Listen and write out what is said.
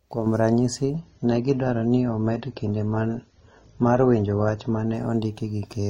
Kuom ranyisi, ne gidwaro ni omed kinde mar winjo wach ma ne ondiki gi Ker.